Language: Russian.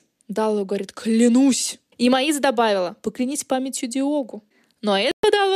Далла говорит «Клянусь!» И Маиза добавила «Поклянись памятью Диогу!» Но этого Далла,